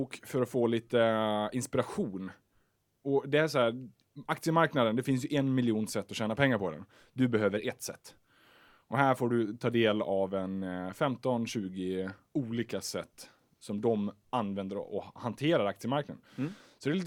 bok för att få lite eh, inspiration. Och det är så här, aktiemarknaden, det finns ju en miljon sätt att tjäna pengar på den. Du behöver ett sätt. Och här får du ta del av en 15-20 eh, olika sätt som de använder och hanterar aktiemarknaden. Mm. Så det är lite